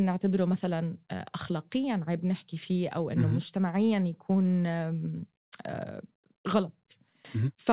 نعتبره مثلا آه، أخلاقيا عيب نحكي فيه أو إنه مجتمعيا يكون غلط